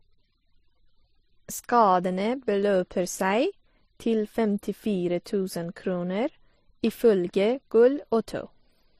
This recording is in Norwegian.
Skadene beløper seg til 54.000 kroner, ifølge Gol Auto.